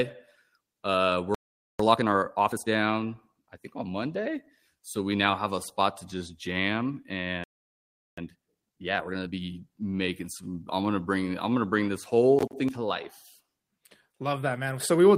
uh, we're locking our office down. I think on Monday. So we now have a spot to just jam and yeah, we're going to be making some I'm going to bring I'm going to bring this whole thing to life. Love that, man. So we will